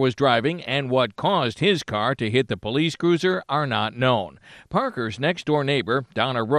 was driving and what caused his car to hit the police cruiser are not known. Parker's next door neighbor, Donna